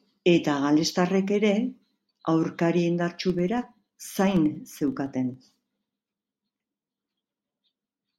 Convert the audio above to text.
Eta galestarrek ere aurkari indartsu bera zain zeukaten.